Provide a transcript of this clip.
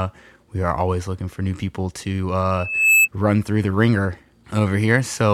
we are always looking for new people to uh, run through the ringer over here. So,